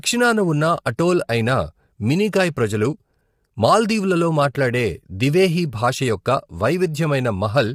దక్షిణాన ఉన్న అటోల్ అయిన మినికాయ్ ప్రజలు మాల్దీవులలో మాట్లాడే దివేహి భాష యొక్క వైవిధ్యమైన మహల్